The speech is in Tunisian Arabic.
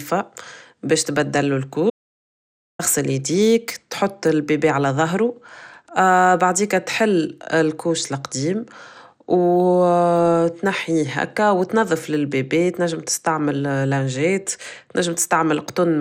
باش تبدلوا الكوش تغسل إيديك تحط البيباه على ظهره اا بعديكة تحل الكوش الأقديم وتنحيه هكا وتنظف للبيباه تنجم تستعمل لانجات تنجم تستعمل قطن